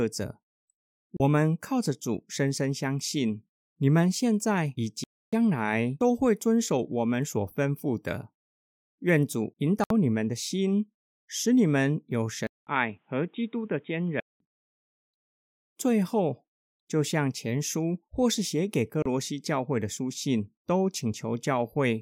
者。我们靠着主深深相信，你们现在以及将来都会遵守我们所吩咐的。愿主引导你们的心，使你们有神的爱和基督的坚忍。最后。就像前书或是写给哥罗西教会的书信，都请求教会